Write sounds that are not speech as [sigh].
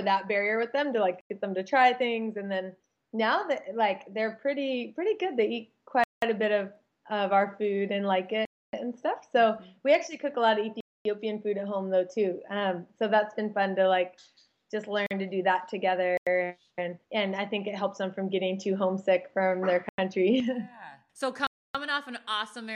that barrier with them to like get them to try things, and then now that like they're pretty pretty good. They eat quite a bit of of our food and like it and stuff. So mm-hmm. we actually cook a lot of Ethiopian food at home though too. Um, so that's been fun to like just learn to do that together and and I think it helps them from getting too homesick from their country. [laughs] yeah. So coming off an awesome